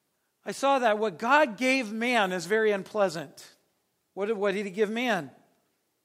I saw that what God gave man is very unpleasant. What what did he give man?